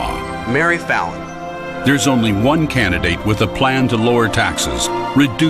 law. Mary Fallin. There's only one candidate with a plan to lower taxes, reduce